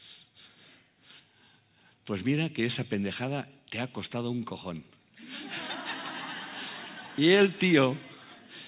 pues mira que esa pendejada te ha costado un cojón. Y el tío